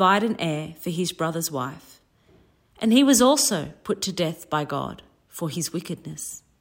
an heir for his brother's wife, and he was also put to death by God for his wickedness.